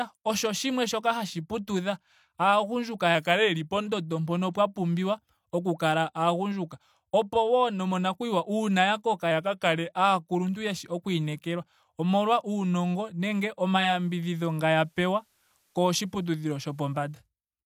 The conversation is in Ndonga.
oshowo shimwe shoka hashi putudha aagundjuka ya kale yeli pondondo mpono pwa pumbiwa oku kala aagundjuka. Opo wo nomonakuyiwa uuna ya koka ya ka kale aakuluntu yeshi okwiinekelwa. Omolwa uunongo nenge omayambidhidho nga ya pewa koshiputudhilo shopombanda